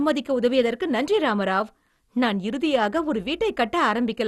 அனுமதிக்க உதவியதற்கு நன்றி ராமராவ். நான் இறுதியாக ஒரு வீட்டைக் கட்ட ஆரம்பிக்கலாம்.